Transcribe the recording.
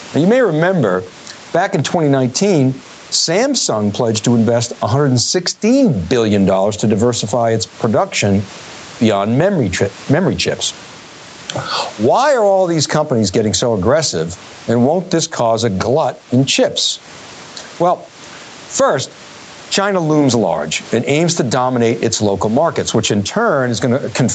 Now, you may remember back in 2019, Samsung pledged to invest $116 billion to diversify its production beyond memory, tri- memory chips. Why are all these companies getting so aggressive and won't this cause a glut in chips? Well, first, China looms large and aims to dominate its local markets, which in turn is going to